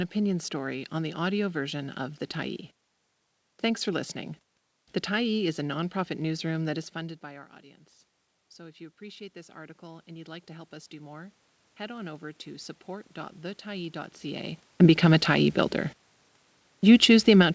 opinion story on the audio version of The Tyee. Thanks for listening. The Tyee is a nonprofit newsroom that is funded by our audience. So if you appreciate this article and you'd like to help us do more, head on over to support.thetyee.ca and become a Tyee builder. You choose the amount